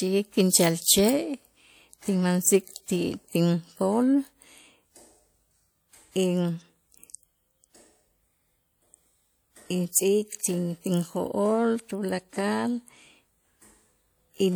Inchi'ik inchalche' tinmansik ti- tinpol in- intz'ik ti- tinjo'ol tulakal y